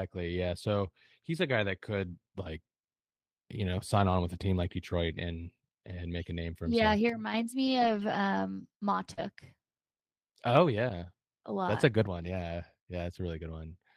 Exactly. Yeah. So he's a guy that could like, you know, sign on with a team like Detroit and and make a name for himself. Yeah, he reminds me of um, Matuk. Oh yeah, a lot. That's a good one. Yeah, yeah, that's a really good one.